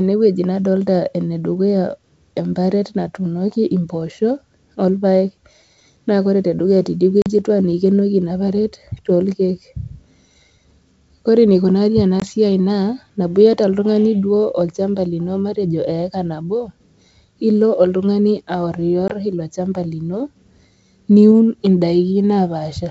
enewueji nadolta enedukuya emparet natuunoki imposho orpaek naa ore tedukuya tidie wueji naa ikienoki inaparet tolkiek. Ore enikunari ena siai naa teniata oltungani olchamba lino matejo eika nabo ilo oltungani aoror ilo shamba lino niun indaiki napasha.